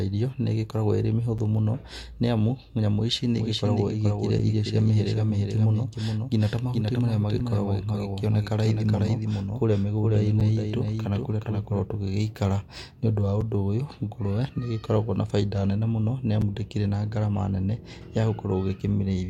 irio nĩ ĩgĩkoragwo ĩrĩ mĩhũthũ mũno, nĩ amu, nyamũ ici nĩ igĩkoragwo igĩkĩrĩa irio cia mĩhĩrĩga mĩingĩ mũno, ngina ta mahuti marĩa magĩkoragwo magĩkĩoneka raithi mũno kũũrĩa mĩgũnda-inĩ itũ kana kũrĩa tũgĩgĩkoragwo tugĩgĩikara. Nĩ ũndũ wa ũndũ ũyũ ngũrũwe nĩ igĩkoragwo na baida nene mũno nĩ amu ndĩkĩrĩ na ngarama nene ya gũkorwo ũgĩkĩmĩrĩithia.